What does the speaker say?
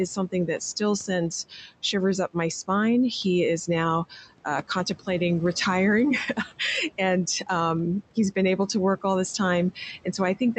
is something that still sends shivers up my spine. He is now uh, contemplating retiring and um, he's been able to work all this time. And so I think